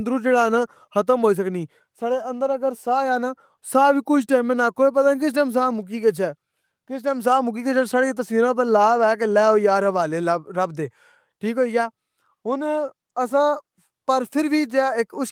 اندروں جیڑا نہ ختم ہوئی سكنی, ساڑے اندر اگر سہ ہے نہ, سہ وی کش ٹیمے نا کوئی پتہ نی کس ٹیم سہ مکی گچھے, کس ٹیم سہ مکی گچھے ساڑی تصویراں پر لا لا لہ کہ لے جاؤ حوالے رب دے, ٹھیک ہوئی گیا, ہن اساں پر فر وی جیڑا اِک اُسکی